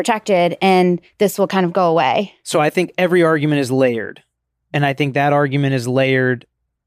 protected and this will kind of go away so i think every argument is layered and I think that argument is layered